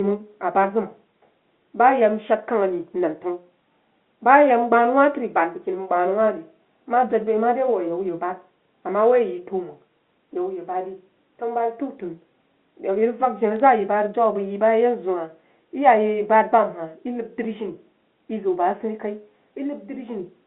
məng asa səg məng ba ya yak n shad kang ri nan təng ba yak m gbah nəu wah təri bad bəgkini mgbah nəu wahre. Ma dod bai mare wu a yakuye bad ama woi ayi təu məng yak uye bad re tanu bari təntəng n rəg vak jena zayi ba rəg dwag bəg jena ba yenzu ha. Iyayeyi bad ba məng hah inəb drijini i zəu bəg asini inəb dri jini